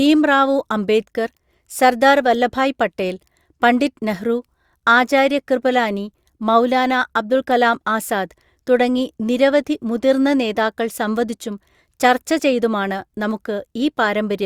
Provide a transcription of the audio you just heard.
ഭീംറാവുഅംബേദ്കര്‍, സര്‍ദാര്‍ വല്ലഭായ് പട്ടേല്‍, പണ്ഡിറ്റ് നെഹ്റു, ആചാര്യകൃപലാനി, മൗലാന അബുല്കലാംആസാദ് തുടങ്ങി നിരവധി മുതിർന്ന നേതാക്കള്‍ സംവദിച്ചും, ചർച്ച ചെയ്തുമാണ് നമുക്ക് ഈ പാരമ്പര്യം